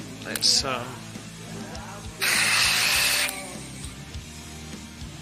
Let's. Um,